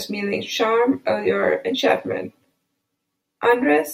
meaning "charm, allure, enchantment; unrest;